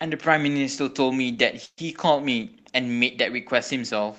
and the Prime Minister told me that he called me and made that request himself